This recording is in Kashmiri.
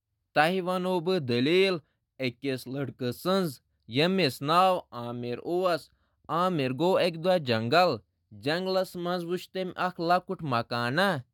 بہٕ ونن اکس یتھس کردارس متعلق اکھ دٔلیٖل یُس وقتُک سفر کرنُک طریقہٕ دریافت کران چُھ۔ سُہ گوٚو اکھ جنگل ییلہٕ تٔمۍ تتہٕ اکھ مکان وُچھ،